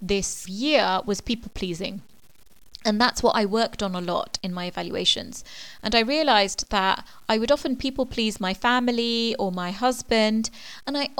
this year was people pleasing. And that's what I worked on a lot in my evaluations. And I realized that I would often people please my family or my husband. And I